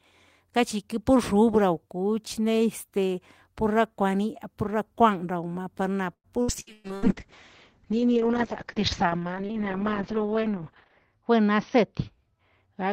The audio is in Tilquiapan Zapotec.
kachiki pu xobraw kuchney este purra kwaniꞌi apurrakwan rawmaꞌa para naa pur silimant niniwnazak tirzamani namasroeno, fuena set nak